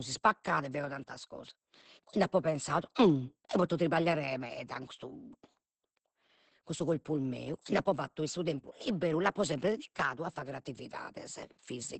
faghio s'ispaccada e tantas cosas, quindi apo pensadu eo poto tripagliare meda cun custu cun su corpus meu, quindi apo fattu in su tempus liberu, l'apo sempre dedicadu a faghere attividades fisicas,